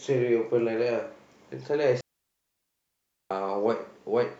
straight away open like that ah then suddenly I see uh white white